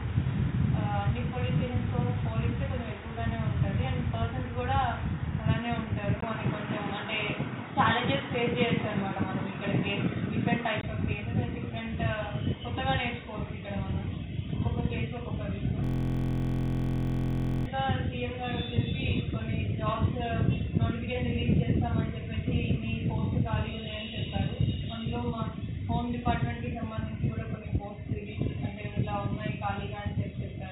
face చేయొచ్చు అనమాట మనం ఇక్కడ cases different types of cases and different కొత్తగా నేర్చుకోవచ్చు ఇక్కడ మనం ఒక్కొక్క కేసులో ఒక్కొక్క విషయం రీసెంట్గా సీఎం గారు వచ్చేసి కొన్ని జాబ్స్ నోటిఫికేషన్ రిలీజ్ చేస్తామని చెప్పేసి ఇన్ని పోస్టులు ఖాళీ ఉన్నాయని చెప్పారు అందులో మా హోమ్ డిపార్ట్మెంట్కి సంబంధించి కూడా కొన్ని పోస్ట్ రిలీజ్ అంటే ఇలా ఉన్నాయి ఖాళీగా అని చెప్పి చెప్పారు